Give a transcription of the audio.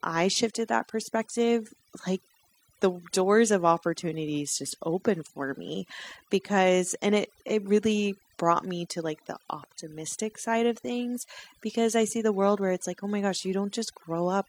I shifted that perspective, like the doors of opportunities just open for me because and it it really brought me to like the optimistic side of things because I see the world where it's like, oh my gosh, you don't just grow up